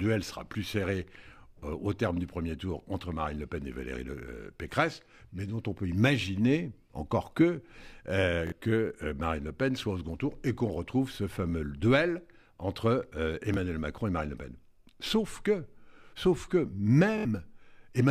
duel sera plus serré euh, au terme du premier tour entre Marine Le Pen et Valérie le, euh, Pécresse, mais dont on peut imaginer encore que euh, que Marine Le Pen soit au second tour et qu'on retrouve ce fameux duel entre Emmanuel Macron et Marine Le Pen. Sauf que, sauf que même